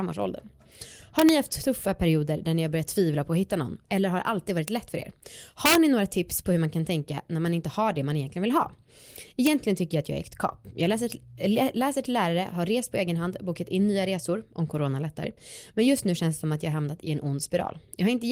års ålder. Har ni haft tuffa perioder där ni har börjat tvivla på att hitta någon? Eller har det alltid varit lätt för er? Har ni några tips på hur man kan tänka när man inte har det man egentligen vill ha? Egentligen tycker jag att jag är ett kap. Jag läser, läser till lärare, har rest på egen hand, bokat in nya resor om corona lättar. Men just nu känns det som att jag har hamnat i en ond spiral. Jag har inte